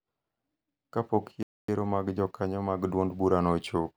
ka pok yiero mag jokanyo mag duond burano ochopo.